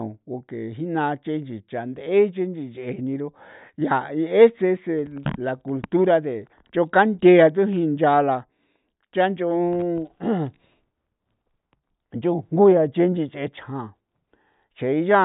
ukee jii naa che chi cha nt'e che nchi nch'eniro yaa ese es la cultura del chokanthe a tsujin ncha la cha nch'on nchon jngu ya che nchi ch'e chjan xeeyaa